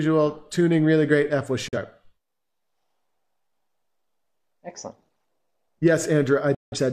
usual. Tuning really great. F was sharp. Excellent. Yes, Andrew, I said